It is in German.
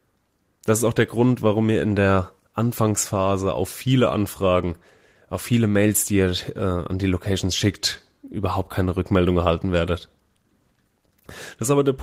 Das ist auch der Grund, warum mir in der Anfangsphase auf viele Anfragen, auf viele Mails, die ihr äh, an die Locations schickt, überhaupt keine Rückmeldung erhalten werdet. Das ist aber der